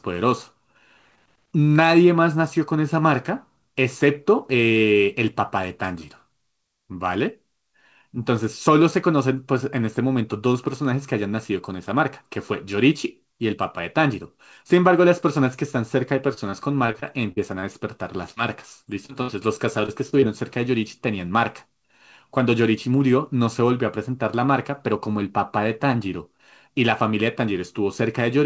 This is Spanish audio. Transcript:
poderoso. Nadie más nació con esa marca, excepto eh, el papá de Tanjiro, ¿vale? Entonces, solo se conocen, pues, en este momento dos personajes que hayan nacido con esa marca, que fue Yorichi y el papá de Tanjiro. Sin embargo, las personas que están cerca de personas con marca empiezan a despertar las marcas, ¿listo? Entonces, los cazadores que estuvieron cerca de Yorichi tenían marca. Cuando Yorichi murió, no se volvió a presentar la marca, pero como el papá de Tanjiro y la familia de Tanjiro estuvo cerca de